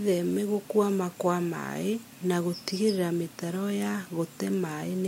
Wĩtheme gũkwama kwa maĩĩ na gũtigĩrĩra mĩtaro ya gũte maĩĩ nĩ